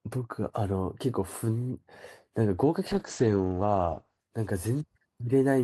僕、あの、結構ふん、なんか豪華客船は、なんか全然売れない